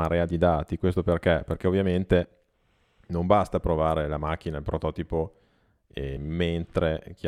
marea di dati, questo perché? Perché ovviamente non basta provare la macchina, il prototipo, eh, mentre